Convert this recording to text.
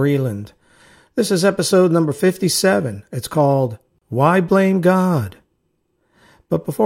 Vreeland. This is episode number 57. It's called Why Blame God? But before